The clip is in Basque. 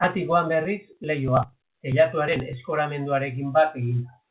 Atikoan, berriz, leihoa, teilatuaren eskoramenduarekin bat eginda.